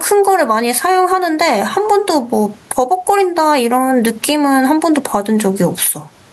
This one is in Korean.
큰 거를 많이 사용하는데 한 번도 뭐 버벅거린다 이런 느낌은 한 번도 받은 적이 없어.